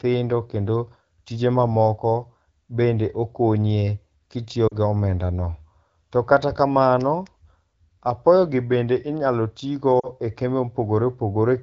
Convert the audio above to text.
nyithindo kendo tije mamoko bende okonyie kitiyo go omenda no. To kata kamano apoyo gi bende inyalo ti go e kembe mopogore opogore